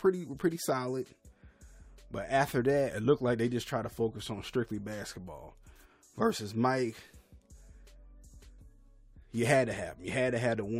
pretty were pretty solid, but after that, it looked like they just tried to focus on strictly basketball. Versus Mike, you had to have them. You had to have the